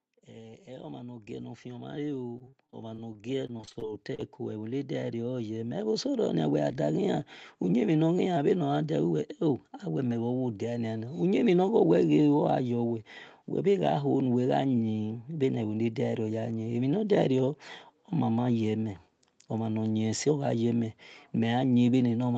eyomhan nogie no fiumhale ooo omhan nogie nor so-o keko ebhose rio wel gha daghian wil wel e o awel mel bho wo dia nia na uyinmhing nor ghi an wel ghe wil gha hol nu-wel gha yin bhe nebho nor diario ya yin emhi nor diano omana yeme omhan nor yin ese omamaye mel mi gha hol m mel gha yin bhe nenor